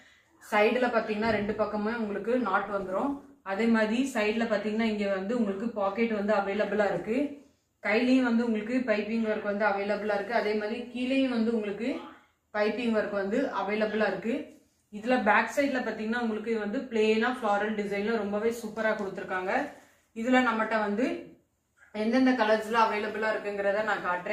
சைடில் பார்த்தீங்கன்னா ரெண்டு பக்கமே உங்களுக்கு நாட் வந்துடும் அதே மாதிரி சைடில் பார்த்தீங்கன்னா இங்கே வந்து உங்களுக்கு பாக்கெட் வந்து அவைலபிளாக இருக்குது கையிலையும் வந்து உங்களுக்கு பைப்பிங் ஒர்க் வந்து அவைலபிளாக இருக்குது அதே மாதிரி கீழேயும் வந்து உங்களுக்கு பைப்பிங் ஒர்க் வந்து அவைலபிளாக இருக்குது இதில் பேக் சைடில் பார்த்தீங்கன்னா உங்களுக்கு வந்து பிளெயினாக ஃப்ளாரல் டிசைனில் ரொம்பவே சூப்பராக கொடுத்துருக்காங்க இதில் நம்மகிட்ட வந்து எந்தெந்த கலர்ஸில் அவைலபிளாக இருக்குங்கிறத நான் காட்டுறேன்